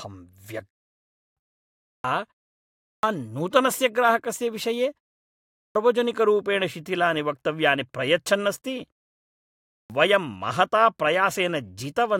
अहं व्यग्रः भवान् नूतनस्य ग्राहकस्य विषये सार्वजनिकरूपेण शिथिलानि वक्तव्यानि प्रयच्छन् अस्ति, वयं महता प्रयासेन जितवन्तः।